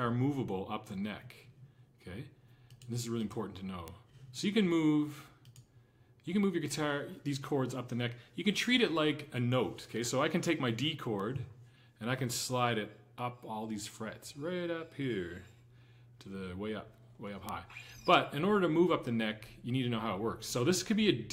are movable up the neck. Okay, and this is really important to know. So you can move, you can move your guitar, these chords up the neck. You can treat it like a note. Okay, so I can take my D chord and I can slide it up all these frets, right up here to the way up, way up high. But in order to move up the neck, you need to know how it works. So this could be a